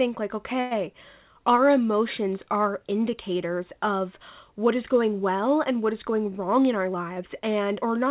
think like, okay, our emotions are indicators of what is going well and what is going wrong in our lives and or not